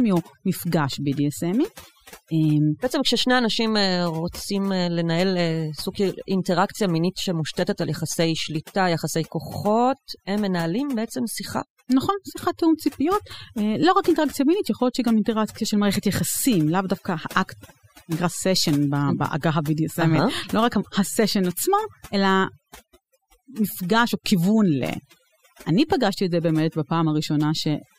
או מפגש BDSM. אמ, בעצם כששני אנשים אה, רוצים אה, לנהל סוג של אינטראקציה מינית שמושתתת על יחסי שליטה, יחסי כוחות, הם מנהלים בעצם שיחה נכון, שיחת תיאום ציפיות. אה, לא רק אינטראקציה מינית, יכול להיות שגם אינטראקציה של מערכת יחסים, לאו דווקא האקט, נקרא סשן בעגה הבדיוסמית. לא רק הסשן עצמו, אלא מפגש או כיוון ל... אני פגשתי את זה באמת בפעם הראשונה